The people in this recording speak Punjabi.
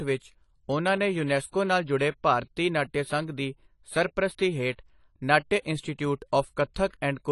ਵਿੱਚ ਉਹਨਾਂ ਨੇ ਯੂਨੈਸਕੋ ਨਾਲ ਜੁੜੇ ਭਾਰਤੀ ਨਾਟਯ ਸੰਘ ਦੀ ਸਰਪ੍ਰਸਤੀ ਹੇਠ Natya institute of Kathak and